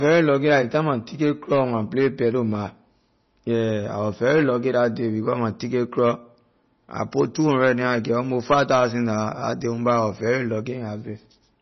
very lucky la ley time my ticket cross when I play bettomax yeah I was very lucky day because my ticket cross I put two hundred then I get almost five thousand dollar la day own pah I was very lucky and happy.